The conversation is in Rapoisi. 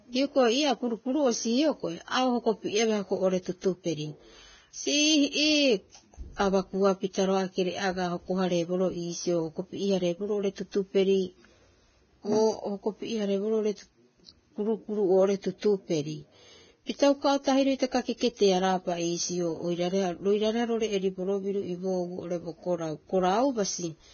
Hioko'i ii'aa purupuru osi hioko'i ia ohokopi'e baa hiokoii oo'ore tutuperi. Siihi'ii abakua pita roga'a kere'agaa hokohareeboro iisio o hokopi'e hareeboro oo'ore tutuperi. O hokopi'e hareeboro purupuru oo'ore tutuperi. Pita uka o tahiroi keketearaapa isiio oiraareha, roiraareha roo'ore ariboro biru i boou oo'ore bokorau, korau basi.